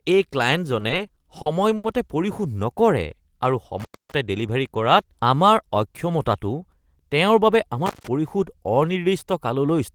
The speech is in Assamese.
এই ক্লায়েণ্টজনে সময়মতে পৰিশোধ নকৰে আৰু সময়মতে ডেলিভাৰী কৰাত আমাৰ অক্ষমতাটো তেওঁৰ বাবে আমাৰ পৰিশোধ অনিৰ্দিষ্ট কাললৈ